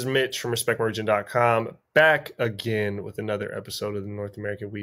Mitch from RespectMerchant.com back again with another episode of the North American Weed